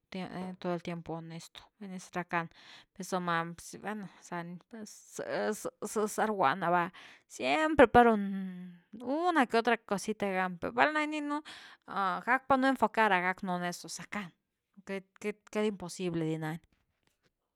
todo el tiepo honesto val ni zi rackan ze, ze za rguani na vasiempre pa run. una que otra cosita gan per val na gininu gack pa un enfocar a gacnu honesto, sackan, per queity, queity imposible di na’ni.